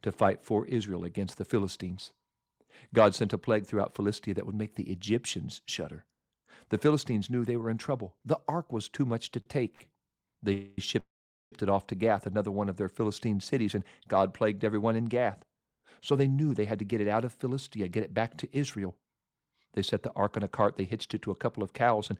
to fight for Israel against the Philistines. God sent a plague throughout Philistia that would make the Egyptians shudder. The Philistines knew they were in trouble. The ark was too much to take. They shipped it off to Gath, another one of their Philistine cities, and God plagued everyone in Gath. So they knew they had to get it out of Philistia, get it back to Israel. They set the ark on a cart, they hitched it to a couple of cows, and